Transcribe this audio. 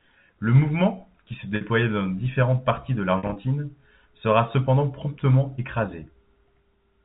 Le mouvement, qui se déploya dans différentes parties de l’Argentine, sera cependant promptement écrasé.